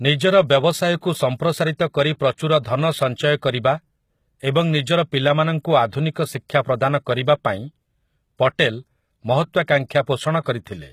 ନିଜର ବ୍ୟବସାୟକୁ ସମ୍ପ୍ରସାରିତ କରି ପ୍ରଚୁର ଧନ ସଞ୍ଚୟ କରିବା ଏବଂ ନିଜର ପିଲାମାନଙ୍କୁ ଆଧୁନିକ ଶିକ୍ଷା ପ୍ରଦାନ କରିବା ପାଇଁ ପଟେଲ୍ ମହତ୍ୱାକାଂକ୍ଷା ପୋଷଣ କରିଥିଲେ ।